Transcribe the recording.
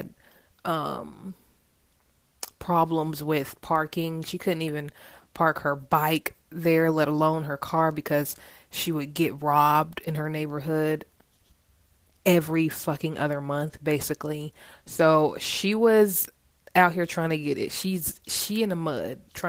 um, problems with parking. She couldn't even park her bike there, let alone her car, because she would get robbed in her neighborhood every fucking other month, basically. So she was out here trying to get it. She's she in the mud trying